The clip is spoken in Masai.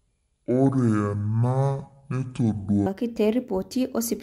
ore ena netoduaki te ripoti